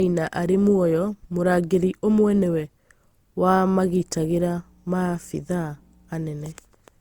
maina arĩ muoyo mũrangĩri ũmwe niwe wamagĩtagĩra maabĩthaa erĩ anene